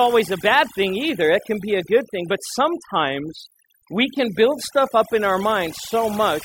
always a bad thing either, it can be a good thing, but sometimes we can build stuff up in our mind so much